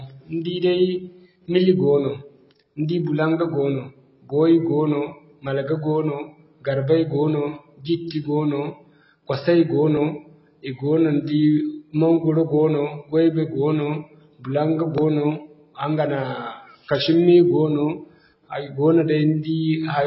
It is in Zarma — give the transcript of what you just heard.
Ni di day Mili goono, ni di Bulaŋga goono, Booyi goono, Malaga goono, Garbay goono, Jitti goono, Kwasay goono, i goono ni di Maŋguro goono, Goyba goono, Bulaŋga goono, ɲga nooya Kashinmiya goono, i goono day ni di hayo